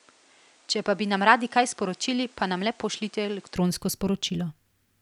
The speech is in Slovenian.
Če pa bi nam radi kaj sporočili, pa nam le pošljite elektronsko sporočilo.